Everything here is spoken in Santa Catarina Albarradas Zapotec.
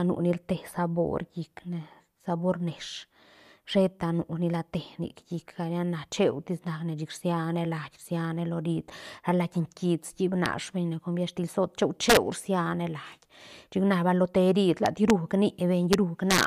nu nil te sabor llicne sabor nesh sheta nu nila te nic llicga lla na cheu tis nac ne chic rsiana lait rsiana lo rid ra lait kits kib nash beñ ne con biahs til zoot cheu cheu rsiane lait chic na bal lo te erid ltiruj nibeñ ruj